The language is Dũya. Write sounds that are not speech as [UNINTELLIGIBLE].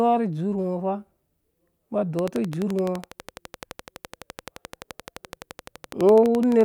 dorh [UNINTELLIGIBLE] fa ba dɔrh tɔ dzur ngo ngɔ wu nerh